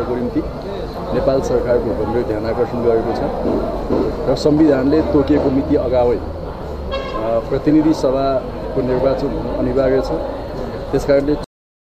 निम्ति नेपाल सरकारको गम्भीर ध्यान आकर्षण गरेको छ र संविधानले तोकिएको मिति अगावै प्रतिनिधि सभाको निर्वाचन हुनु अनिवार्य छ त्यसकारणले